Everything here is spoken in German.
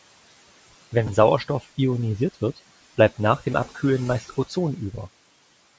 Wenn Sauerstoff ionisiert wird, bleibt nach dem Abkühlen meist Ozon über.